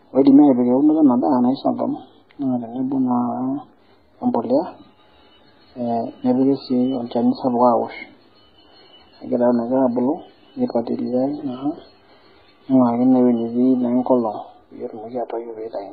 naidimi atipik ena daa naji sorghum naa teneibing impolea, nepiki sii olchani sapuk aosh, egira naa ke abulu neipatiliae neingura kini eweji netii enkolong pee tumoki atoyio pee eitayuni.